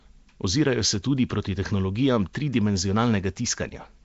Ozirajo se tudi proti tehnologijam tridimenzionalnega tiskanja.